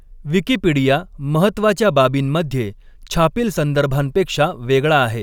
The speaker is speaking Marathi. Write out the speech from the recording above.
विकिपीडिया महत्त्वाच्या बाबींमध्ये छापील संदर्भांपेक्षा वेगळा आहे.